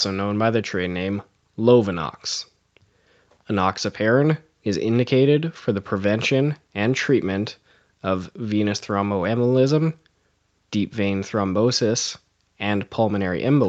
known by the trade name Lovenox. Enoxaparin is indicated for the prevention and treatment of venous thromboembolism, deep vein thrombosis, and pulmonary